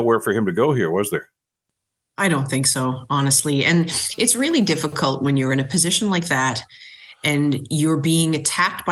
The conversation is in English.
nowhere for him to go here, was there? I don't think so, honestly. And it's really difficult when you're in a position like that and you're being attacked by